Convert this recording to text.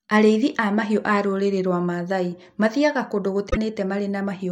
Arĩithi a mahiũ a rũrĩrĩ rwaa mathai mathiaga kũndũ gũtiganĩte marĩ na mahiũ